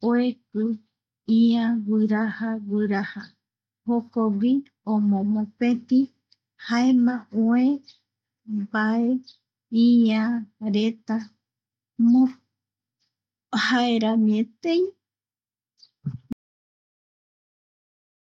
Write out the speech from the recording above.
oeki ia guiaraja guiraja jokogui omo mopeti jaema oe mbae iareta jaerami etei